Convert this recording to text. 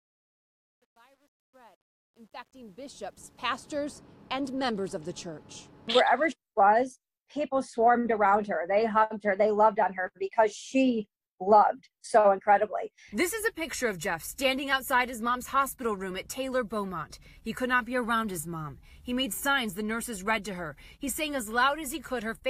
believed that the virus spread infecting bishops, pastors, and members of the church. Wherever she was, people swarmed around her. They hugged her. They loved on her because she loved so incredibly. This is a picture of Jeff standing outside his mom's hospital room at Taylor Beaumont. He could not be around his mom. He made signs the nurses read to her. He sang as loud as he could her